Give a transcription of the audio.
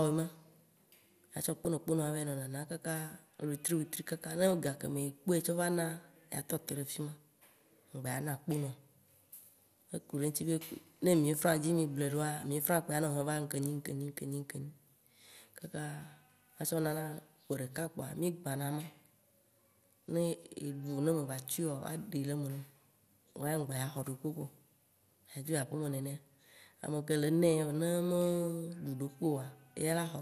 o ye ma. Atsɔ kponɔ kponɔ ava yi nɔ nana kakaaa, wetri wetri kakaaa, ne gakeme ekpɔe tsɔ va na, atɔte ɖe fima, mgba ya na kponɔ ke. Eku ɖe eŋti be ne 1000f dzi mì gblɔe ɖoa, 1000f kpoe ya nɔ heva ŋke nyi, ŋke nyi, ŋke nyi, ŋke nyi. Kaka atsɔ na ƒe ɖeka kpoa mì gbãna ema. Ne eɖu ne meva tui oa, woaɖe le eme nɔ, woya mgba dza xɔ ɖekpekpe o adzo yi aƒeme nenea. Ameke le nae, ne me ɖu ɖekpe oa, eya la xɔ